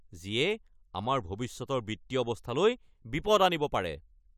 যিয়ে আমাৰ ভৱিষ্যতৰ বিত্তীয় অৱস্থালৈ বিপদ আনিব পাৰে!